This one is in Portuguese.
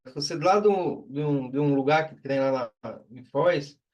Você lá do, lado de, um, de um de um lugar que tem lá na, em Foz,